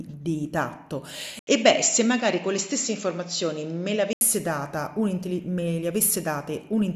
di tatto. E beh, se magari quelle stesse informazioni me le avesse data un'intelli- me le avesse date